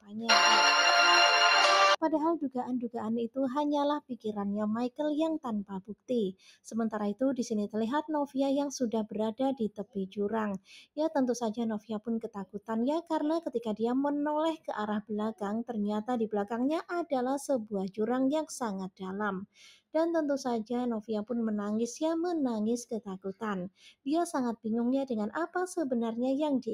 papanya. Padahal dugaan-dugaan itu hanyalah pikirannya Michael yang tanpa bukti. Sementara itu di sini terlihat Novia yang sudah berada di tepi jurang. Ya tentu saja Novia pun ketakutan ya karena ketika dia menoleh ke arah belakang ternyata di belakangnya adalah sebuah jurang yang sangat dalam. Dan tentu saja Novia pun menangis ya menangis ketakutan. Dia sangat bingungnya dengan apa sebenarnya yang